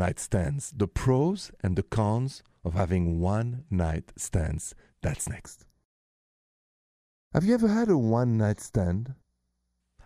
night stands, the pros and the cons of having one night stands. That's next. Have you ever had a one night stand?